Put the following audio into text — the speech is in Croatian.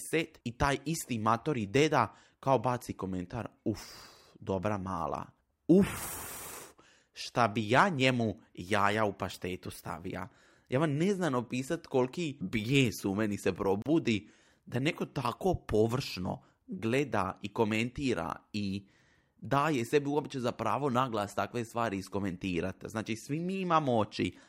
i taj isti matori deda kao baci komentar, uf, dobra mala, uf, šta bi ja njemu jaja u paštetu stavija. Ja vam ne znam opisat koliki bijes u meni se probudi da neko tako površno gleda i komentira i daje sebi uopće za pravo naglas takve stvari iskomentirati. Znači, svi mi imamo oči,